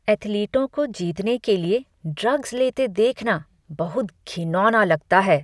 एथलीटों को जीतने के लिए ड्रग्स लेते देखना बहुत घिनौना लगता है।